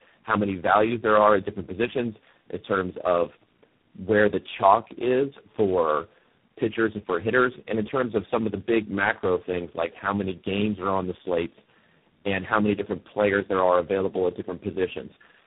how many values there are at different positions, in terms of where the chalk is for pitchers and for hitters, and in terms of some of the big macro things like how many games are on the slates and how many different players there are available at different positions.